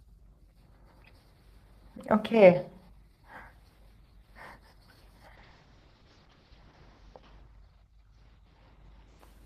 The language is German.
okay.